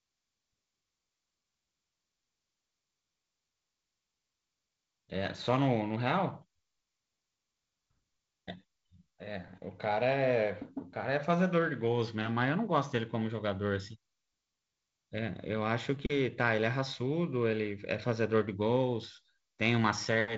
É, só no, no Real? É, o cara é, o cara é fazedor de gols mesmo, mas eu não gosto dele como jogador, assim. É, eu acho que tá, ele é raçudo, ele é fazedor de gols, tem uma certa